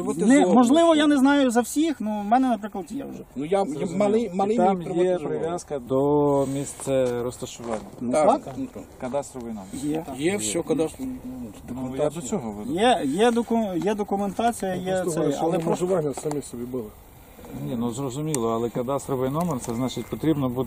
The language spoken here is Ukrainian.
Не, можливо, я не знаю за всіх, але ну, в мене, наприклад, є вже. Ну я малий, малий там є прив'язка до місця розташування. Ну так, Так, ну, Кадастровий номер. є. Є все, кадастр. Ну, ну, я до цього веду. Є, є, доку, є документація, є це, але просто самі собі били. Ні, ну зрозуміло, але кадастровий номер це значить потрібно